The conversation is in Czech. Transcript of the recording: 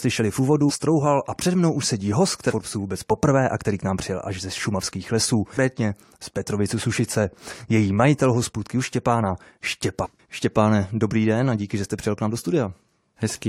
slyšeli v úvodu, Strouhal a před mnou už sedí host, kterého Forbesu vůbec poprvé a který k nám přijel až ze šumavských lesů, konkrétně z Petrovicu Sušice. Její majitel hospůdky u Štěpána, Štěpán Štěpáne, dobrý den a díky, že jste přijel k nám do studia. Hezký